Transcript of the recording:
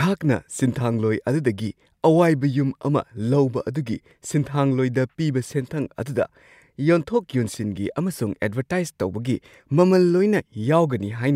ꯑꯩꯍꯥꯛꯅ ꯁꯤꯟꯊꯥꯡꯂꯣꯏ ꯑꯗꯨꯗꯒꯤ ꯑꯋꯥꯏꯕ ꯌꯨꯝ ꯑꯃ ꯂꯧꯕ ꯑꯗꯨꯒꯤ ꯁꯤꯟꯊꯥꯡꯂꯣꯏꯗ ꯄꯤꯕ ꯁꯦꯟꯊꯪ ꯑꯗꯨꯗ ꯌꯣꯟꯊꯣꯛ-ꯌꯣꯟꯁꯤꯟꯒꯤ ꯑꯃꯁꯨꯡ ꯑꯦꯗꯚꯔꯇꯥꯏꯁ ꯇꯧꯕꯒꯤ ꯃꯃꯜ ꯂꯣꯏꯅ ꯌꯥꯎꯒꯅꯤ ꯍꯥꯏꯅ